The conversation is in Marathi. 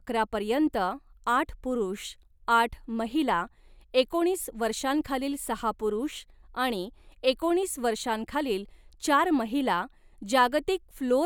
अकरा पर्यंत आठ पुरुष, आठ महिला, एकोणीस वर्षांखालील सहा पुरुष, आणि एकोणीस वर्षांखालील चार महिला जागतिक